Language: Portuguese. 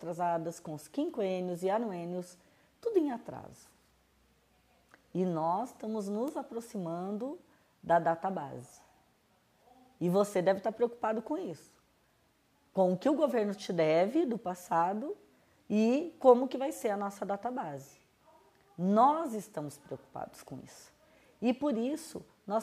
atrasadas, com os quinquênios e anuênios, tudo em atraso. E nós estamos nos aproximando da data base. E você deve estar preocupado com isso. Com o que o governo te deve do passado e como que vai ser a nossa data base. Nós estamos preocupados com isso. E por isso nós